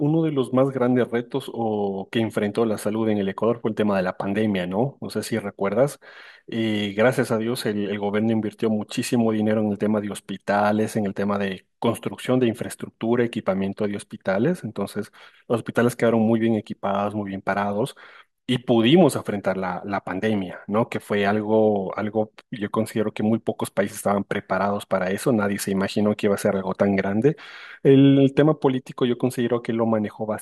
uno de los más grandes retos o que enfrentó la salud en el Ecuador fue el tema de la pandemia, ¿no? No sé si recuerdas. Eh, gracias a Dios, el, el gobierno invirtió muchísimo dinero en el tema de hospitales, en el tema de construcción de infraestructura, equipamiento de hospitales. Entonces, los hospitales quedaron muy bien equipados, muy bien parados y pudimos enfrentar la, la pandemia, ¿no? Que fue algo, algo, yo considero que muy pocos países estaban preparados para eso, nadie se imaginó que iba a ser algo tan grande. El, tema político yo considero que lo manejó